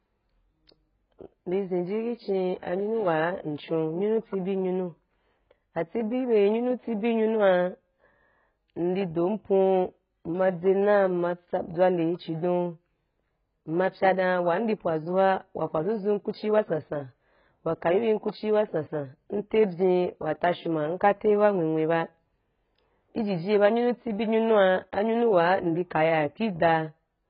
Ndi zhen aji ki chin nyunua i nchun nyunuatsibi ki be atsibi nyunua ndi do mpu mma za na mma tsa dzua nde yī chidon nna pya dan wa pwa zua wa pwa zuzum ku chi wa san san wa ka bi bim ku chi wa san san nte a byin wa tashu ma nka te wa nwenwen ba i jiji ye ba anyunu atsibi nyunua, anyunu wa indi kaya da